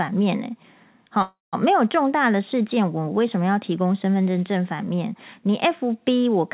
反面呢。好，没有重大的事件，我为什么要提供身份证正反面？你 FB 我